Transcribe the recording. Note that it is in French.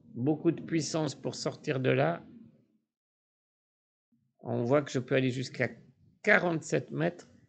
beaucoup de puissance pour sortir de là. On voit que je peux aller jusqu'à 47 mètres